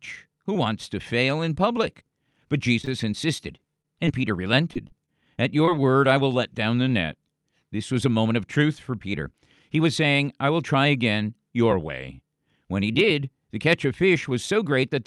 Who wants to fail in public? But Jesus insisted, and Peter relented. At your word, I will let down the net. This was a moment of truth for Peter. He was saying, I will try again, your way. When he did, the catch of fish was so great that the